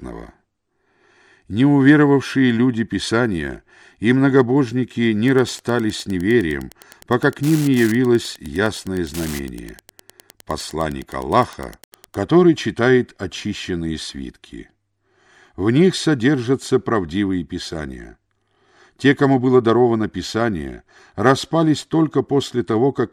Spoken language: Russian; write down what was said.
Неуверовавшие люди Писания и многобожники не расстались с неверием, пока к ним не явилось ясное знамение. Посланник Аллаха, который читает очищенные свитки. В них содержатся правдивые Писания. Те, кому было даровано Писание, распались только после того, как